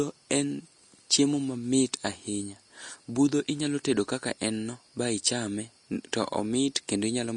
en chiemo mamit ahinya. Budho inyalo tedo kaka en no to ichame, to omit kendo inyalo